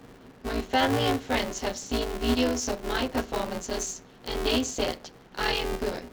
my family and friends have seen videos of my performances and they said I am good